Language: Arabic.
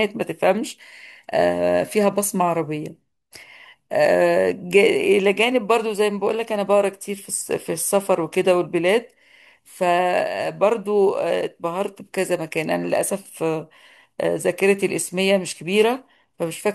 ما تفهمش آه، فيها بصمة عربية آه، جا- إلى جانب برضو زي ما بقولك أنا بقرا كتير في الس- في السفر وكده والبلاد فبرضو آه، اتبهرت بكذا مكان أنا للأسف آه، آه، ذاكرتي الاسمية مش كبيرة فمش فاكرة